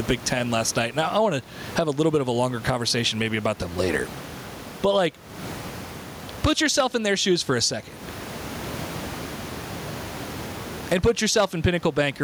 the Big Ten last night, Now I want to have a little bit of a longer conversation maybe about them later. But like, put yourself in their shoes for a second, and put yourself in Pinnacle Bank